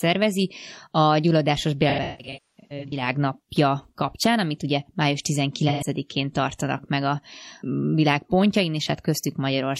szervezi a gyulladásos bélbetegek világnapja kapcsán, amit ugye május 19-én tartanak meg a mm, világ pontjain, és hát köztük Magyarországon